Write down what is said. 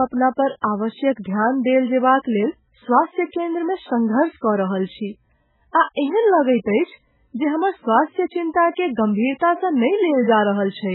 अपना पर आवश्यक ध्यान देल जेबाक लेल स्वास्थ्य केन्द्रमे सङ्घर्ष कऽ रहल छी आ एहन लगैत अछि जे हमर स्वास्थ्य चिन्ताकेँ गम्भीरतासँ नहि लेल जा रहल छैक।